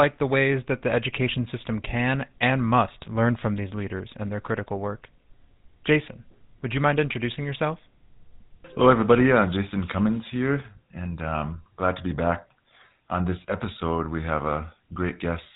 the ways that the education system can and must learn from these leaders and their critical work. Jason, would you mind introducing yourself? Hello, everybody. i Uh, Jason Cummins here, and um, glad to be back on this episode, we have a great guest,